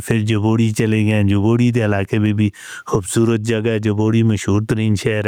پھر جبوڑی چلے گئے ہیں، جبوڑی دے علاقے بھی بھی خوبصورت جگہ ہے، جبوڑی مشہور ترین شہر